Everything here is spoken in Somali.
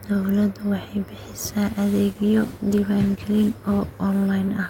Dawladdu waxay bixisaa adeegyo diwaangelin oo onlayn ah.